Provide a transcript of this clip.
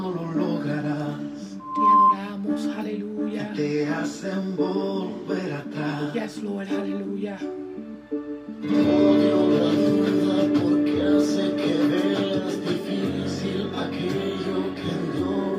lo lograrás. Te adoramos, aleluya. Te hacen volver atrás. Yes, aleluya.